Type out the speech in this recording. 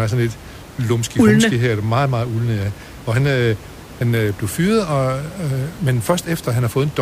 er sådan lidt lumski her. Det er meget, meget ulne, Ja. Og han... Øh, han øh, blev fyret, og, øh, men først efter, han har fået en